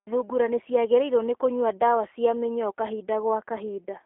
Thungura nĩ ciagĩrĩirwo ni kũnyua ndawa cia mĩnyoo kahinda gwa kahinda.